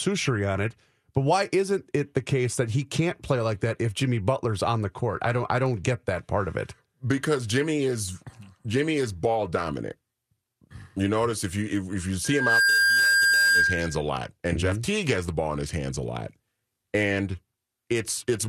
Soucheray on it, but why isn't it the case that he can't play like that if Jimmy Butler's on the court? I don't I don't get that part of it. Because Jimmy is Jimmy is ball dominant. You notice if you if, if you see him out there, he has the ball in his hands a lot, and mm-hmm. Jeff Teague has the ball in his hands a lot and it's it's